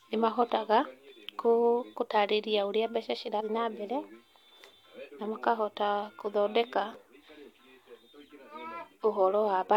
Nĩ mahotaga, kũ, kũtarĩria ũrĩa mbeca cirathi na mbere, na makahota kũthondeka, ũhoro wa